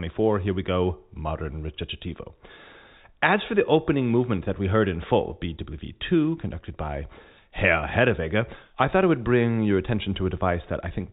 here we go modern recitativo as for the opening movement that we heard in full bwv2 conducted by Herreweghe, I thought it would bring your attention to a device that I think